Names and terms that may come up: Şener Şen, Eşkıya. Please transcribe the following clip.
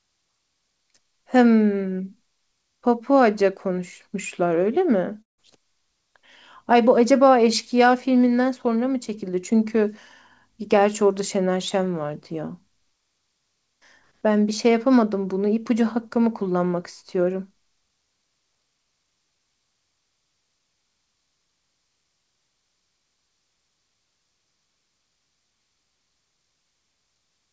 Hmm, Papuaca konuşmuşlar öyle mi? Ay bu acaba Eşkıya filminden sonra mı çekildi? Çünkü gerçi orada Şener Şen vardı ya. Ben bir şey yapamadım bunu. İpucu hakkımı kullanmak istiyorum.